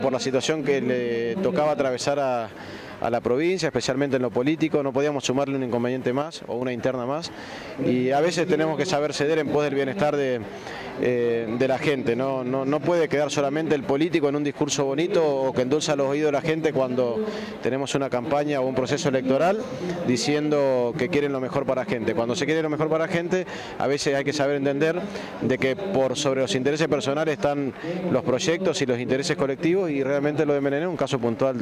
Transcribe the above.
por la situación que le tocaba atravesar a, a la provincia, especialmente en lo político, no podíamos sumarle un inconveniente más o una interna más y a veces tenemos que saber ceder en pos del bienestar de, eh, de la gente. No, puede quedar solamente el político en un discurso bonito o que endulza los oídos de la gente cuando tenemos una campaña o un proceso electoral diciendo que quieren lo mejor para la gente. Cuando se quiere lo mejor para la gente, a veces hay que saber entender de que por sobre los intereses personales están los proyectos y los intereses colectivos y realmente lo de Menené es un caso puntual de